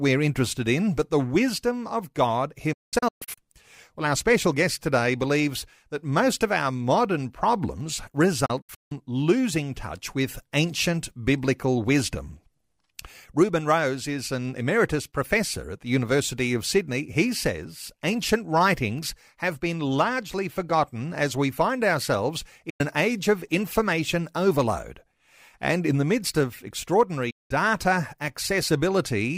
we're interested in, but the wisdom of God Himself. Well, our special guest today believes that most of our modern problems result from losing touch with ancient biblical wisdom. Reuben Rose is an emeritus professor at the University of Sydney. He says ancient writings have been largely forgotten as we find ourselves in an age of information overload. And in the midst of extraordinary data accessibility,